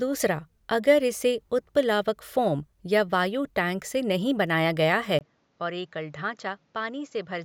दूसरा, अगर इसे उत्प्लावक फोम या वायु टैंक से नहीं बनाया गया है, और एकल ढाँचा पानी से भर